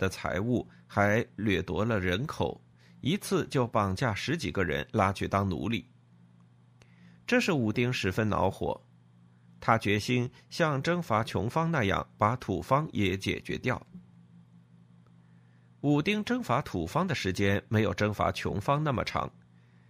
的财物，还掠夺了人口，一次就绑架十几个人拉去当奴隶。这是武丁十分恼火。他决心像征伐琼方那样，把土方也解决掉。武丁征伐土方的时间没有征伐琼方那么长，